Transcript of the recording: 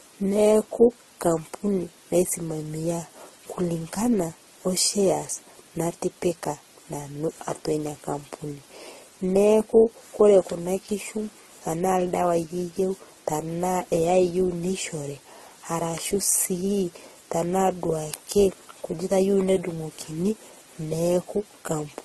naaku enkampuni naisimamia kulingana oo shares natipika Nanu atua inia enkampuni naaku Kore Kuna kishuu tanaaku ldawai eyeu tanaa eyai eyeu neishorii arashuu sii duake tanaa nkujita eyeu nedungokinii naaku enkampuni